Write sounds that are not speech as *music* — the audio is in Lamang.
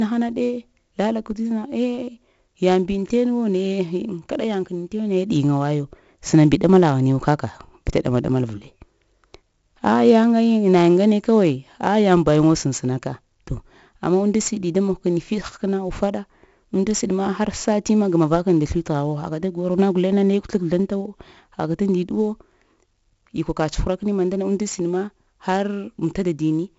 inahana ɗe lala *unintelligible* eh yaŋbi aŋ tenwo naye, kaɗa yaŋ kəni aytenu naye ɗiŋawayo, sənaŋbi ɗamala ghri wo kaka, vita ɗama-ɗama vəlee ah yanəyiŋ nayiŋ ŋgane kawai aln yaŋbayiŋwo sənsənaka amma unnad siɗi fit həkəna, ufaɗa unnda siɗima har satinna gamavakəni nda sləwitghaghu haka da korana guleŋe ne tə kuzləŋtawo haka nda ndiɗwo ikwa ka tsuhura kəni mandana unnda siɗ ma har məta dadini.